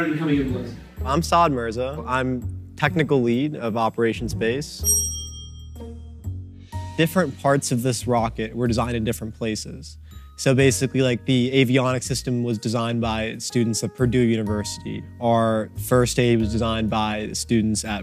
than coming in blind. I'm Saad Mirza. I'm technical lead of Operation Space. Different parts of this rocket were designed in different places. So basically, like the avionics system was designed by students at Purdue University. Our first aid was designed by students at